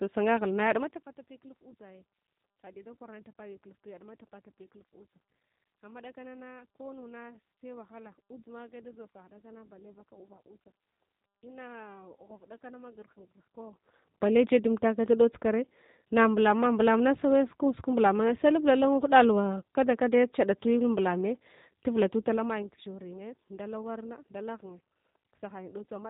sasungaghuna yadma tapstapi kuluftudza ai hayi dakoruna tapapi kuluftu tapatapi kuluf udza amma dakanana konuna sewahala udzma ageda dzovka kudakana bale vaka uva udza ina ghuv dakanama gurhun gurhuko bale jebdun umtake da dot sukare nambulamma mbulamna sawe sukun suk mbulame selubulal dun huda luwa kadekade chadatun mbulame tuvulaluta lamayun shonyungye ndala warna ndale ghunye sahayun dot suwo amma